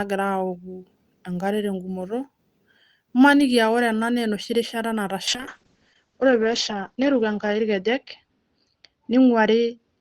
naagira aaoku enkare tengumoto ebaiki naa onoshi rishata natasha neruk enkai irkejek nejing